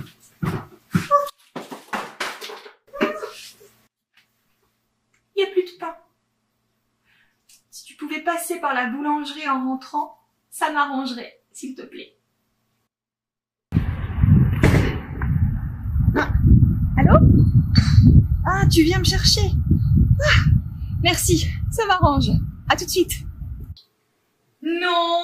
je pouvais passer par la boulangerie en rentrant, ça m'arrangerait, s'il te plaît. Ah. allô Ah, tu viens me chercher ah, Merci, ça m'arrange. À tout de suite. Non